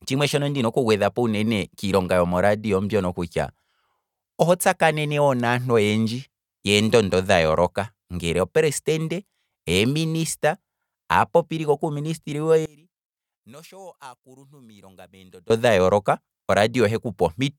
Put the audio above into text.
tshimwe shono ndina oku gwedhapo uunene kiilonga yomo radio ombyono kutya, oho tsakanene wo naantu oyendji yeendondo dha yooloka ngeleopresidente, eeminista, aapopiliko kuuministeli wiili, noshowo aakuluntu miilongo meendondo dha yooloka, oradio ohekupa ompito